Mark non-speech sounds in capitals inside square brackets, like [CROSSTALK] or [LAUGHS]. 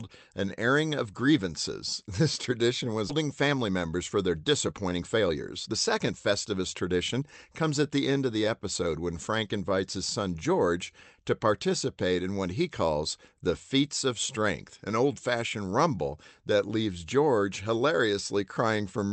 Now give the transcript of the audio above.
an airing of grievances. [LAUGHS] This tradition was scolding family members for their disappointing failures. The second festivus tradition comes at the end of the episode when Frank invites his son George to participate in what he calls the feats of strength, an old fashioned rumble that leaves George hilariously crying for